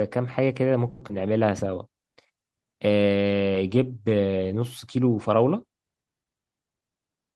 كام حاجة كده ممكن نعملها سوا آه جيب آه، نص كيلو فراولة